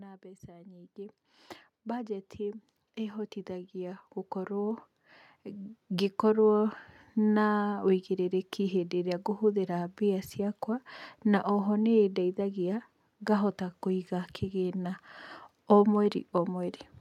na mbeca nyingĩ. Banjeti ĩhotithagia gũkorwo, ngĩkorwo na ũigĩrĩriki hĩndĩ ĩrĩa ngĩhũthĩra mbia ciakwa, na oho nĩ ĩndeithagia ngahota kũiga kĩgĩna o mweri o mweri.